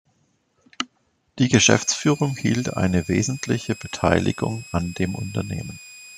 Die Geschäftsführung hielt eine wesentliche Beteiligung an dem Unternehmen.